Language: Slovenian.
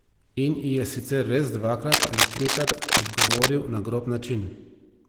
In ji je sicer res dvakrat ali trikrat odgovoril na grob način.